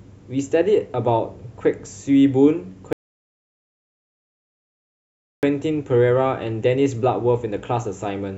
we studied about Kuik Swee Boon Quentin Pereira and Dennis Bloodworth in the class assignment